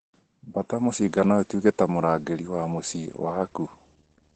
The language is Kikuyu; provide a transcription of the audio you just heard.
Mbata mũcinga noituĩke ta mũrangĩri wa mũciĩ waku